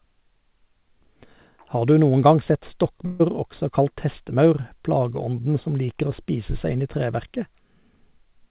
Har du noen gang sett stokkmaur, også kalt hestemaur , plageånden som liker å spise seg inn i treverket?